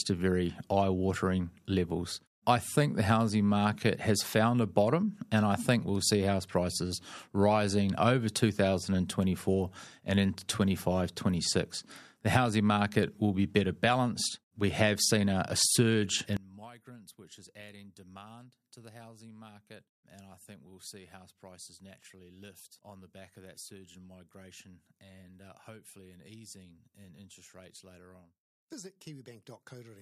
to very eye watering levels. I think the housing market has found a bottom, and I think we'll see house prices rising over 2024 and into 25 26. The housing market will be better balanced we have seen a, a, surge in migrants, which is adding demand to the housing market. And I think we'll see house prices naturally lift on the back of that surge in migration and uh, hopefully an easing in interest rates later on. Visit kiwibank.co.nz